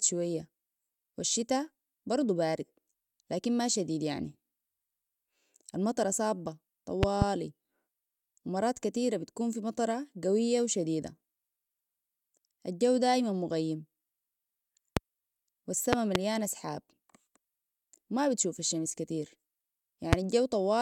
شوية والشتاء برضو بارد لكن ما شديد يعني المطر صابة طوالي ومرات كتيرة بتكون في مطره قوية وشديدة الجو دايما مغيم والسماء مليانة سحاب وما بتشوف الشمس كتير يعني الجو طوالي